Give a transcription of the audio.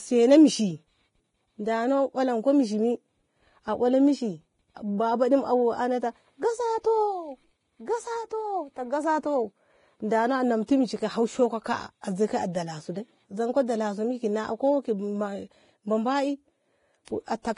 sena mishi dana olanko mishi mi a ola mishi babaɗi ana ta gasato- gasato ta gasato dano a namiti mishi ka'e a hawo shoko ka'a a ze ke a dalasu dai zanko dalasu mi ki nahko ki mama'e a takshe